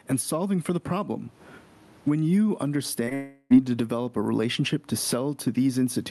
and solving for the problem. When you understand need to develop a relationship to sell to these